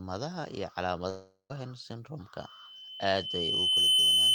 Calaamadaha iyo calaamadaha Cohen syndrome-ka aad ayey ugu kala duwanaan